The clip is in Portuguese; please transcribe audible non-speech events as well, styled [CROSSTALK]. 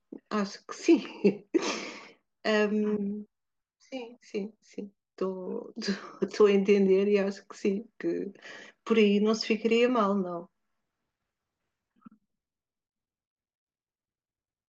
acho que sim. [LAUGHS] Sim, sim, sim. Estou estou a entender e acho que sim, que por aí não se ficaria mal, não.